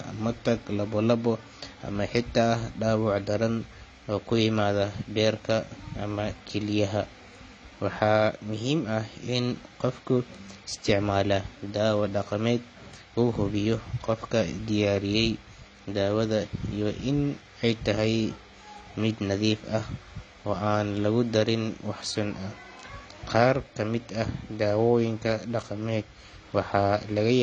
matag, lalabo ama xitaa dhaawac daran oo ku yimaada beerka ama kilyaha. Waxaa muhiim ah in qofka isticmaala dawo dhaqameed uu hubiyo qofka diyaariyay daawada iyo in ay tahay mid nadiif ah oo aan lagu darin wax sun ah. Qaar ka mid ah daawooyinka dhaqameed waxaa laga